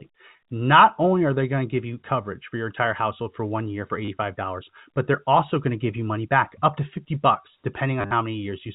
not only are they going to give you coverage for your entire household for one year for $85 but they're also going to give you money back up to 50 bucks depending on how many years you